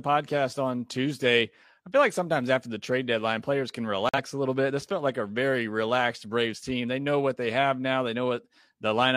podcast on Tuesday. I feel like sometimes after the trade deadline, players can relax a little bit. This felt like a very relaxed Braves team. They know what they have now. They know what the lineup